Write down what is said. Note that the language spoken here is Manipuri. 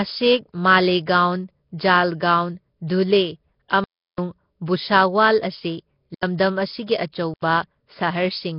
ꯅꯥꯁꯤꯛ, ꯃꯥꯂꯦꯒꯥꯎꯟ ꯖꯜꯒꯥꯎꯟ, ꯙꯨꯂꯦ ꯑꯃꯁꯨꯡ ꯚꯨꯁꯥꯋꯥꯜ ꯑꯁꯤ ꯂꯝꯗꯝ ꯑꯁꯤꯒꯤ ꯑꯆꯧꯕ ꯁꯍꯔꯁꯤꯡꯅꯤ꯫